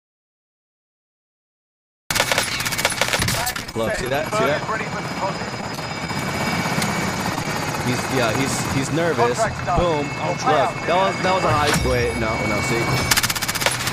Look, see that? See that? He's yeah, he's he's nervous. Boom. Look, that was that was a high. Wait, no, no. See.